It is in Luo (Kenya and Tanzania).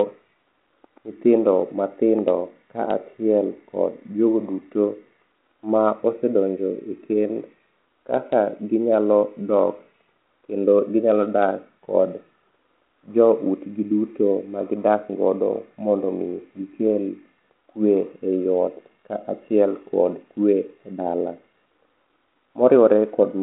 nyithindo mathindo kaachiel kod jogo duto ma osedonjo e kend kaka ginyalo dok kendo ginyalo dak kod joutgi duto magidakgodo mondo omi gikel kwe i ot kaachiel kod kwe e dala. Moriwore kod